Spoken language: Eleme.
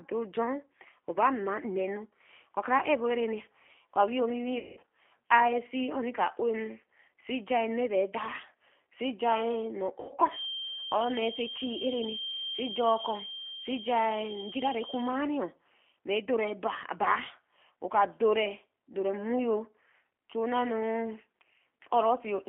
dae ojoi roba naa nuu oka kra ɛbo ɛrã oka wii owiwi ah si oh rekka õw enu si ga enu reba daah si jaa nne o’ ojaa or nee oso ɛchi ɛchi ɛru si gaa okor si ja njira rekumai redore baa abah eo ka dire dore mouyor chu nana urosi ɛɛh